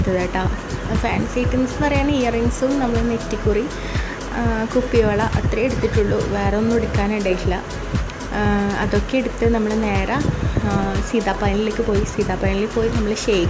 എടുത്തത് കേട്ടോ fancy items എന്ന് പറയാൻ ഇയറിങ്സും നമ്മൾ നെറ്റിക്കുറി കുപ്പിവള അത്രേ എടുത്തിട്ടുള്ളൂ വേറെ ഒന്നും എടുക്കാനിടയില്ല അതൊക്കെ എടുത്ത് നമ്മൾ നേരെ സീതാപ്പനിലേക്ക് പോയി സീതാപ്പനിൽ പോയി നമ്മൾ ഷേക്ക്